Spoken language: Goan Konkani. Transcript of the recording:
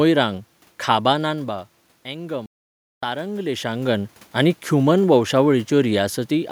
मोयरांग, खाबा नान्बा, अँगम, सारंग लेशांगन आनी ख्युमन वंशावळिंच्यो रियासती